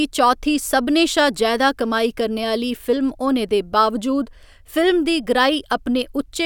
चौथी सभनें शा जैदा कमाई करने आह्‌ली फिल्म होने दे बावजूद, फिल्म दी ग्राही अपने उच्चे